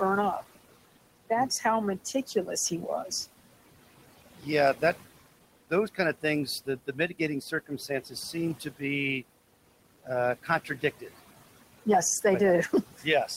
burnt up. That's mm. how meticulous he was. Yeah, that those kind of things, the, the mitigating circumstances seem to be uh, contradicted. Yes, they do. yes.